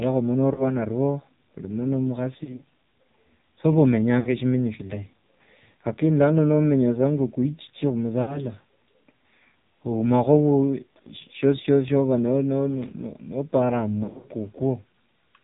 obhekhomo norwana rwao, orimo ni- omukhasi. obha omenyanga shimenyi shilayi. Lakini lano nomenya sa nga- kuichichi khumusala oumakho syosi syoba nori no- noparanga mumurwe kukwo,